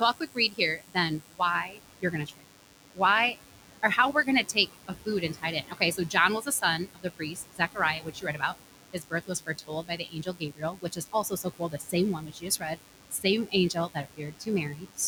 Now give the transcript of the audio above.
I'll quick read here then why you're going to try crickets. Why or how we're going to take a food and tie it in. Okay, so John was the son of the priest Zechariah, which you read about. His birth was foretold by the angel Gabriel, which is also so cool. The same one which you just read, same angel that appeared to Mary.